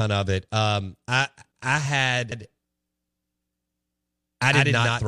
of it. Um, I I had, I did not